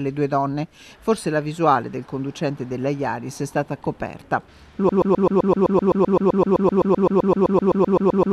le due donne. Forse la visuale del conducente della Iaris è stata coperta. L'uomo